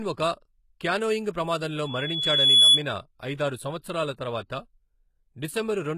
ఒక క్యానోయంగ్ ప్రమాదంలో మరణించాడని నమ్మిన ఐదారు సంవత్సరాల తరువాత, డిసెంబరు